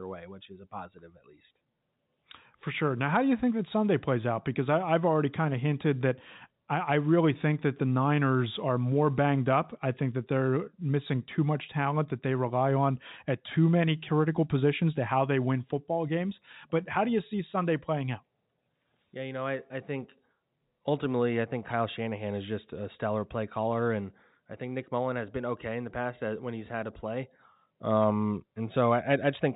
way, which is a positive at least. For sure. Now, how do you think that Sunday plays out? Because I, have already kind of hinted that I, I really think that the Niners are more banged up. I think that they're missing too much talent that they rely on at too many critical positions to how they win football games. But how do you see Sunday playing out? Yeah, you know, I, I think ultimately, I think Kyle Shanahan is just a stellar play caller, and I think Nick Mullen has been okay in the past uh, when he's had a play. Um, and so I, I just think